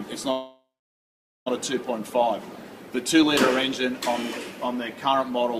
it's not a 2.5. The 2 litre engine on, the, on their current model